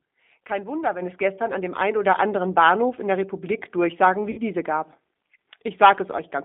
Kein Wunder, wenn es gestern an dem ein oder anderen Bahnhof in der Republik Durchsagen wie diese gab. Ich sage es euch ganz